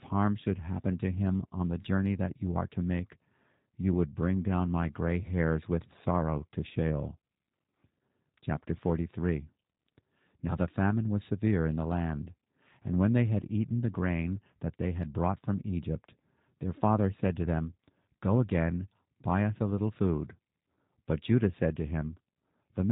harm should happen to him on the journey that you are to make, you would bring down my gray hairs with sorrow to Sheol. Chapter 43 now the famine was severe in the land. And when they had eaten the grain that they had brought from Egypt, their father said to them, Go again, buy us a little food. But Judah said to him, The